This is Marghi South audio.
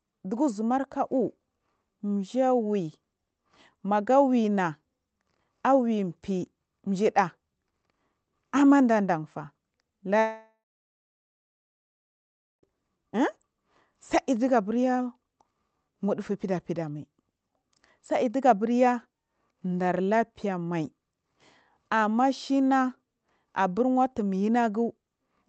dufu uzum arka’u jawuy maga whey na wung fii jrela amma don ɗanfa amma da nda fa gha mutsudagu sang digaburya wudufu fida fida mai sa idigaburya darlaɓfe mai amma shina aburwa tum yinagu